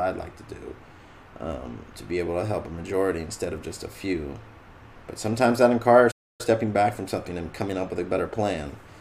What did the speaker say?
i'd like to do um, to be able to help a majority instead of just a few but sometimes that car stepping back from something and coming up with a better plan